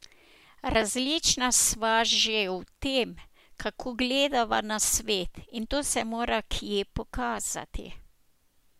Različna sva že v tem, kako gledava na svet, in to se mora kje pokazati.